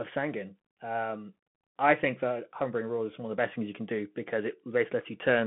of Sangin. Um, I think that homebrewing rules is one of the best things you can do because it basically lets you turn